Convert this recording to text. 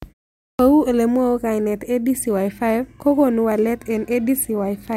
Kou ole mwau kainet ADCY5 ko konu walet eng'ADCY5